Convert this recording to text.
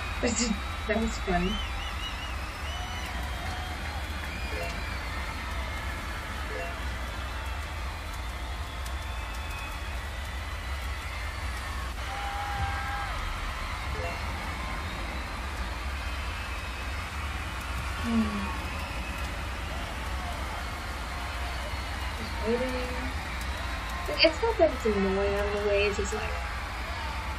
that was fun. Like, it's not that it's annoying on the way. it's just like...